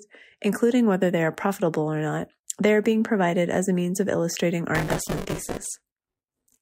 including whether they are profitable or not, they are being provided as a means of illustrating our investment thesis.